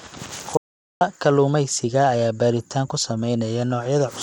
kalluumeysiga ayaa baaritaan ku sameynaya noocyada